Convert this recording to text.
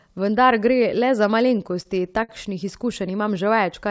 Vendar gre le za malenkosti, takšnih izkušenj imam že več, kar